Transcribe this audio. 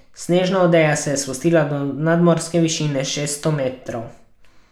Snežna odeja se je spustila do nadmorske višine šeststo metrov.